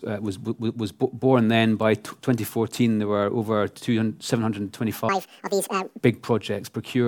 uh, was, was born then. By 2014, there were over 725 of these uh, big projects procured.